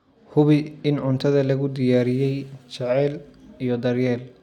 Hubi in cuntada lagu diyaariyey jacayl iyo daryeel.